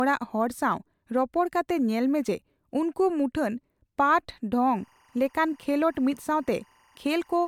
ᱦᱚᱲ ᱥᱟᱣ ᱨᱚᱯᱚᱲ ᱠᱟᱛᱮ ᱧᱮᱞᱢᱮ ᱡᱮ, ᱩᱱᱠᱩ ᱢᱩᱠᱷᱟᱹᱱ ᱯᱟᱴᱼᱰᱷᱚᱝ ᱞᱮᱠᱟᱱ ᱠᱷᱮᱞᱚᱰ ᱢᱤᱫᱥᱟᱣᱛᱮ ᱠᱷᱮᱞ ᱠᱚ